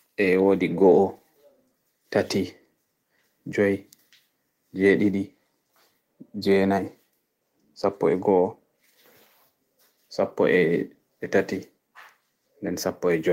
Eeh woɗi go'o tati jui jeɗiɗi jenai sappo e' go'o sappo e' tati nɗen sappo e' jui